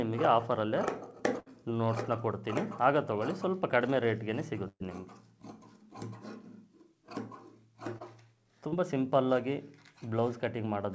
ನಿಮಗೆ ಆಫರಲ್ಲೇ ನೋಟ್ಸ್ನ ಕೊಡ್ತೀನಿ ಆಗ ತೊಗೊಳ್ಳಿ ಸ್ವಲ್ಪ ಕಡಿಮೆ ರೇಟ್ಗೆ ಸಿಗುತ್ತೆ ನಿಮಗೆ ತುಂಬ ಸಿಂಪಲ್ಲಾಗಿ ಬ್ಲೌಸ್ ಕಟ್ಟಿಂಗ್